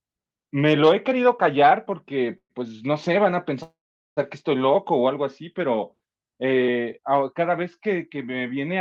me lo he querido callar porque, pues, no sé, van a pensar que estoy loco o algo así, pero eh, a- cada vez que, que me viene